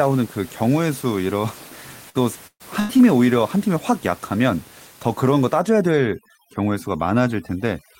나오는 그 경우의 수 이런 또 한 팀이 오히려 한 팀이 확 약하면 더 그런 거 따져야 될 경우의 수가 많아질 텐데